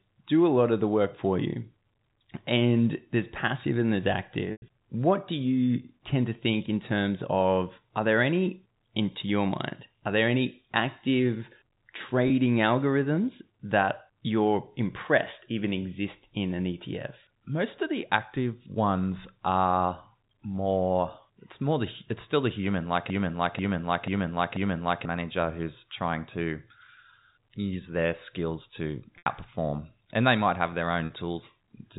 do a lot of the work for you. And there's passive and there's active. What do you tend to think in terms of are there any, into your mind, are there any active trading algorithms that you're impressed even exist in an ETF? Most of the active ones are more it's more the it's still the human like manager who's trying to use their skills to outperform. And they might have their own tools to